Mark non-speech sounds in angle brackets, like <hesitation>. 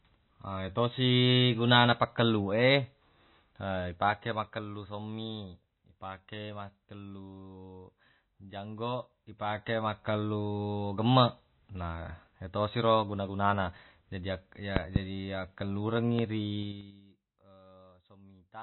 Yatosi gunana pakkellu e <hesitation> ipake makkellu sommi, ipake makkellu janggoq, ipake makkellu gemmeq na yatosi ro guna-gunana. Jaji ya- jaji yakkellurengngi ri <hesitation> sommi